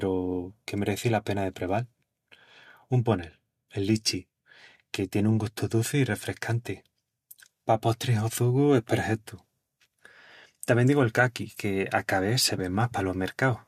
peru que mereci la pena de preval. Un ponel, el lichi, que tien un gustu duci i refrescanti. Pa postris o çugu, es perhetu! Tamién digu el caqui, que a ca ves se ve más palos mercaus.